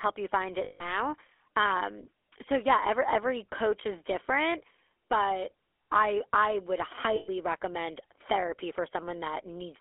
help you find it now um so yeah every every coach is different but I I would highly recommend therapy for someone that needs